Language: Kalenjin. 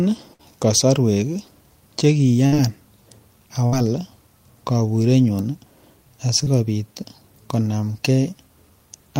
kosorwek Che kiyaan awaal koburenyun asi kobit konamge